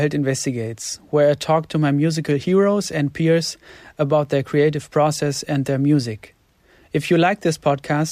Held Investigates, where I talk to my musical heroes and peers about their creative process and their music. If you like this podcast,